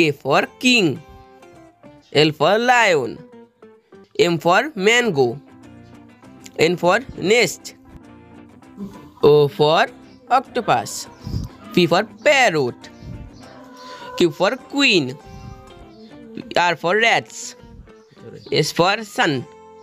K for king, L for lion, M for mango. N for nest. O for octopus. P for parrot. Q for queen. R for rats. S for sun.